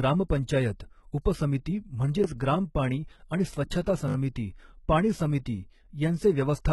ग्रामपंचायत, उपसमिती म्हणजेच ग्राम पाणी आणि स्वच्छता समिती, पाणी समिती यांचे व्यवस्थापन,